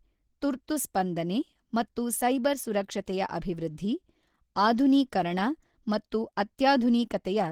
ತುರ್ತು ಸ್ಪಂದನೆ ಮತ್ತು ಸೈಬರ್ ಸುರಕ್ಷತೆಯ ಅಭಿವೃದ್ಧಿ, ಆಧುನೀಕರಣ ಮತ್ತು ಅತ್ಯಾಧುವಿಕತೆಯ